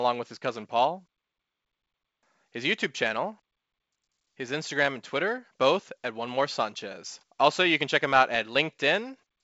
along with his cousin Paul, his YouTube channel, his Instagram and Twitter, both at One More Sanchez. Also, you can check him out at LinkedIn